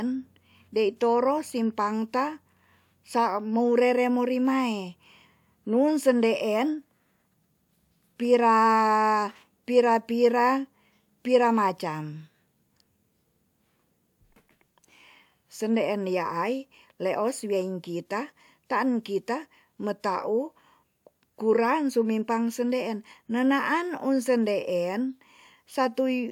dei toro simpang ta sa murere mo rimae. nun sendeen pira-pira pira pira macam sendeen yaai leos wiaing kita taan kita meta u kurang sumipan sendeen nenaan un sendeen satuy